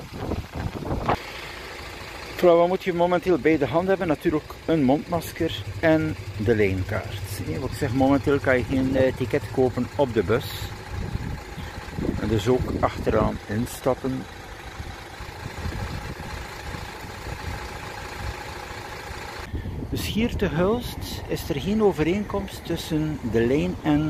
Vrouw, wat moet je momenteel bij de hand hebben? Natuurlijk een mondmasker en de leenkaart. Wat ik zeg, momenteel kan je geen eh, ticket kopen op de bus. En dus ook achteraan instappen. Dus hier te Hulst is er geen overeenkomst tussen de lijn en